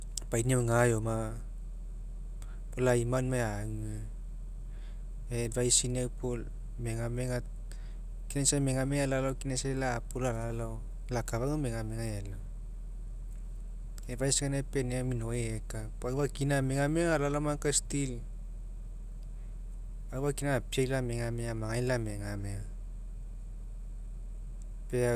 Epeniau gaeoma laima aunimai ague eadvice'iniau puo megamega la kina isai megamega lalao kina isa la'apolo alalao lau akafau aga megamega elao advice gaina epeniau aga minouai eka pau aufakina megamega alalao ma kai still aufakina gapiai lamegamega amagai lamegamega pae